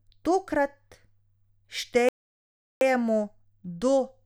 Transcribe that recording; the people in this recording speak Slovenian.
Tokrat štejemo do